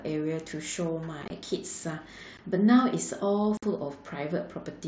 area to show my kids ah but now it's all full of private property